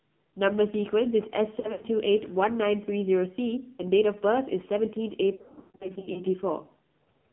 Number Sequence is S seven two eight one nine three zero C and date of birth is seventeenth April nineteen eighty four